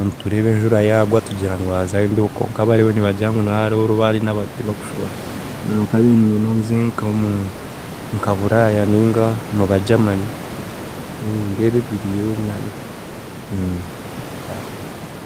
nitureba enjura yagwa tugira nguhazaho embeho konka baribo nibagira ngu niha hariho orubare n'abantu tibakushohora, mbwenu nkaabiire niinyenda nze nk’omu nka Buraaya ningashi omu ba Germany ndeebe ebiriyo naanye.